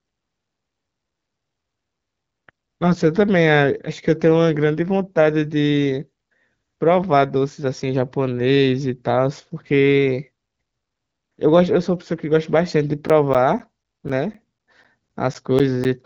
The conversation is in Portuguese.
Nossa, eu também a- acho que eu tenho uma grande vontade de provar doces assim japonês e tal, porque eu gosto, eu sou uma pessoa que gosta bastante de provar, né, as coisas e